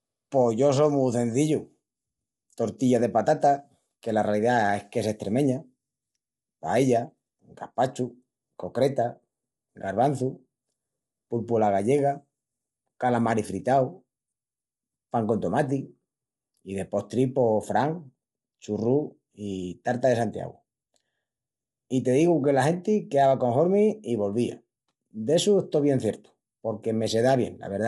Pos yo só mu cenzillu: tortilla de patatas, que la ralidá es qu'es estremeña, paella, gaspachu, cocretas, garvançus, pulpu ala gallega, calamaris fritaus, pan con tomati… i de postri pos fran, churrus i tarta de Santiagu. I te digu que la genti queava conhormi i volvía. D'essu estó bien ciertu, porque me se da bien, la verdá.